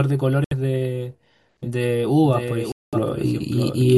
de colores de, de uvas, por ejemplo. Y, y- y